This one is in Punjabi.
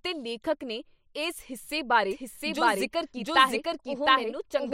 ਅਤੇ ਲੇਖਕ ਨੇ ਇਸ ਹਿੱਸੇ ਬਾਰੇ ਜੋ ਜ਼ਿਕਰ ਕੀਤਾ ਹੈ ਉਹ ਮੈਨੂੰ ਚੰਗਾ